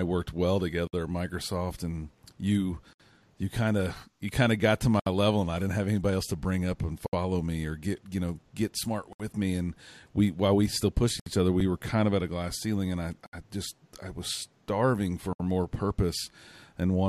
worked well together at microsoft and you you kind of you kind of got to my level and I didn't have anybody else to bring up and follow me or get you know get smart with me and we while we still pushed each other we were kind of at a glass ceiling and I, I just I was starving for more purpose and